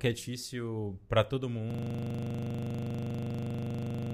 que é difícil para todo mundo,